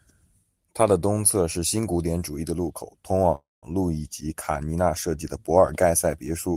它的东侧是新古典主义的入口，通往路易吉·卡尼纳设计的博尔盖塞别墅